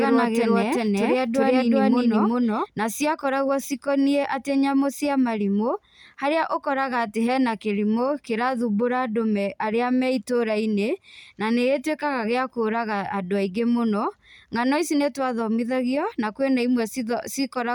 twaganagĩrwo tene tũrĩ andũ anini mũno, na ciakoragwo cikoniĩ atĩ nyamũ cia marimũ, harĩa ũkoraga atĩ hena kĩrimũ kĩrathumbura andũ me arĩa me itũrainĩ, na nĩgĩtuikaga gĩa kũraga andũ aingĩ mũno. Ngano ici nĩtwathomithagio na kwĩna imwe citho cikoragwo